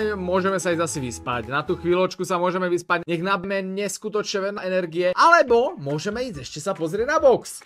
môžeme sa aj zase vyspať. Na tú chvíľočku sa môžeme vyspať, nech nabereme neskutočne veľa energie, alebo môžeme ísť ešte sa pozrieť na box,